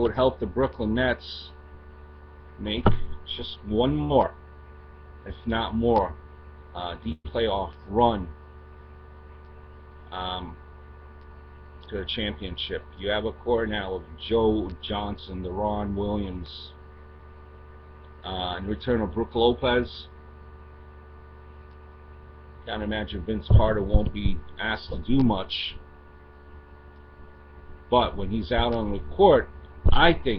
would help the Brooklyn Nets make just one more if not more, uh, deep playoff run um, to the championship. You have a core now of Joe Johnson, Deron Williams, uh, and return of Brook Lopez. Can't imagine Vince Carter won't be asked to do much. But when he's out on the court, I think